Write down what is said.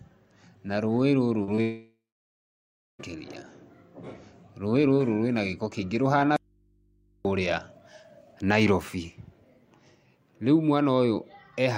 na rũĩ rũrũ rwina makĩrĩa, rũĩ rũrũ rwĩna gĩko kĩingĩ rũhana kũrĩa Nairobi ,rĩũ mwana ũyũ